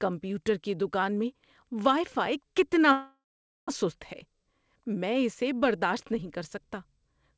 Computer کی دکان میں وائی فائی کتنا سست ہے میں اسے برداشت نہیں کر سکتا۔